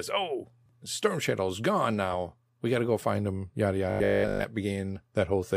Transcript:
"Oh, Storm Shadow's gone now. We got to go find him." Yada yada yada. And that began that whole